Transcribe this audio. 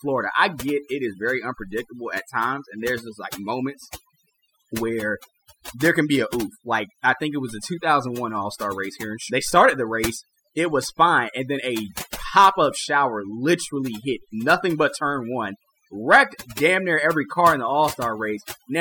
Florida. I get it is very unpredictable at times, and there's just like moments where there can be a oof. Like I think it was the 2001 All Star race here, and they started the race. It was fine, and then a pop up shower literally hit nothing but turn one, wrecked damn near every car in the All Star race. Now